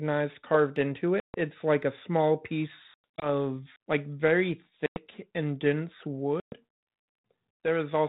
recognize carved into it. It's like a small piece of like very thick and dense wood. There is